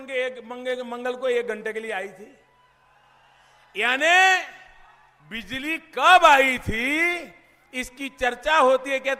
मंगे एक मंगे मंगल को एक घंटे के लिए आई थी यानी बिजली कब आई थी इसकी चर्चा होती है कहते